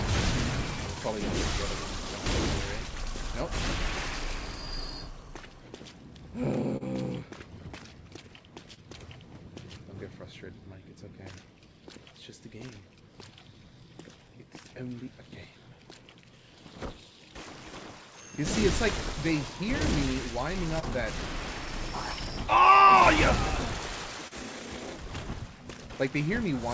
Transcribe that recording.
Probably gonna get Nope. Don't get frustrated, Mike. It's okay. It's just a game. It's only a game. You see, it's like they hear me winding up that you! Like, they hear me